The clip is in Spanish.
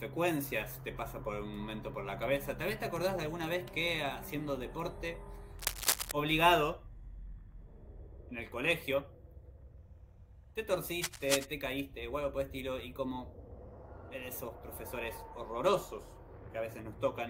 consecuencias. Te pasa por un momento por la cabeza. Tal vez te acordás de alguna vez que haciendo deporte obligado en el colegio te torciste, te caíste o algo por estilo, y como esos profesores horrorosos que a veces nos tocan,